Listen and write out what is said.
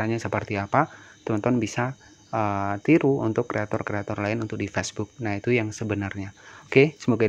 caranya seperti apa? Teman-teman bisa uh, tiru untuk kreator-kreator lain untuk di Facebook. Nah, itu yang sebenarnya. Oke, semoga